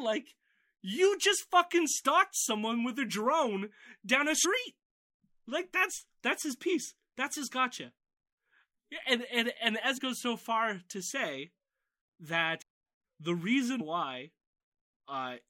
like, you just fucking stalked someone with a drone down a street. Like that's that's his piece. That's his gotcha. And and and Ezra goes so far to say that the reason why uh,